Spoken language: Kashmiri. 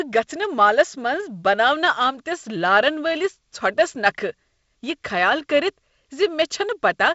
بہٕ گژھہٕ نہٕ مالس منٛز بناونہٕ آمٕتِس لارن وٲلِس ژھۄٹس نكھہٕ یہ خیال کٔرتھ ز مےٚ چھنہٕ پتہ